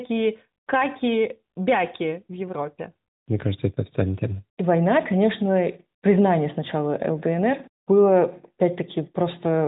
всякие каки-бяки в Европе. Мне кажется, это официальный термин. Война, конечно, признание сначала ЛДНР, было опять-таки просто